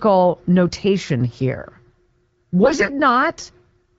notation here. Was it not